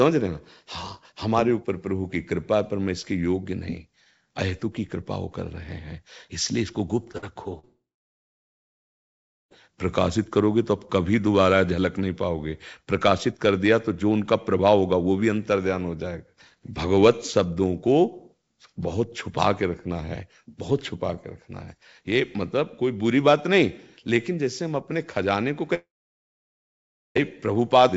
समझ रहे ना हाँ हमारे ऊपर प्रभु की कृपा है पर मैं इसके योग्य नहीं अहेतु की कृपा वो कर रहे हैं इसलिए इसको गुप्त रखो प्रकाशित करोगे तो अब कभी दोबारा झलक नहीं पाओगे प्रकाशित कर दिया तो जो उनका प्रभाव होगा वो भी अंतर ध्यान हो जाएगा भगवत शब्दों को बहुत छुपा के रखना है बहुत छुपा के रखना है ये मतलब कोई बुरी बात नहीं लेकिन जैसे हम अपने खजाने को कैसे प्रभुपाद